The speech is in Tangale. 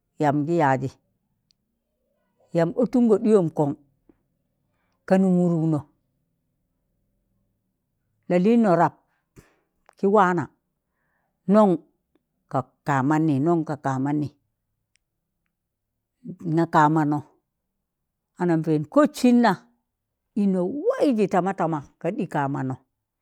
Yaam gị yazị yaam ọtangụ ɗịyam kọn, ka nụm wụrụkna, lalịụnọ rab kị wana, nọn ka kamani,̣ nọn ka kamanị, nga kamanọ anambeen kọtsịn na ịnọ waịzị tama tama ga ɗị kamanọ.